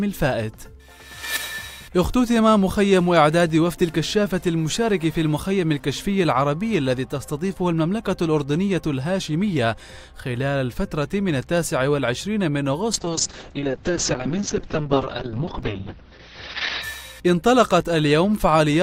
الفائت اختتم مخيم إعداد وفد الكشافة المشارك في المخيم الكشفي العربي الذي تستضيفه المملكة الأردنية الهاشمية خلال الفترة من التاسع والعشرين من أغسطس إلى التاسع من سبتمبر المقبل انطلقت اليوم فعاليات